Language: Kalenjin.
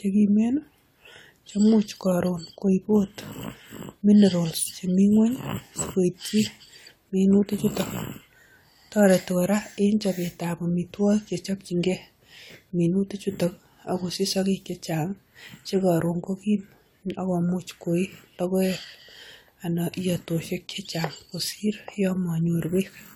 che kimen che imuch koron koib ot minerals chemi ngweny asi koityi minutikchuton. Toreti kora en chobetab amitwogik che chopjinge minutik chuto agosich sogek chechang che koron kogim ak komuch koii logoek anan iyotoshek che chang kosir yon monyor beek.